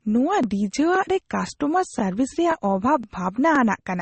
ᱱᱚᱶᱟ ᱨᱤᱡᱷᱟᱹᱣᱟᱜ ᱨᱮ ᱠᱟᱥᱴᱚᱢᱟᱨ ᱥᱟᱨᱵᱷᱤᱥ ᱨᱮᱭᱟᱜ ᱚᱵᱷᱟᱵ ᱵᱷᱟᱵᱽᱱᱟ ᱟᱱᱟᱜ ᱠᱟᱱᱟ